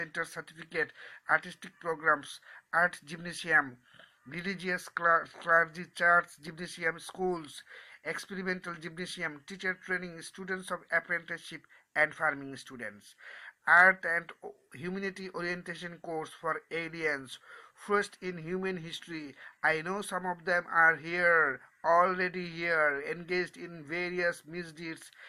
center certificate artistic programs art gymnasium religious clergy, church, gymnasium, schools, experimental gymnasium, teacher training, students of apprenticeship, and farming students. Art and Humanity Orientation course for aliens. First in human history. I know some of them are here, already here, engaged in various misdeeds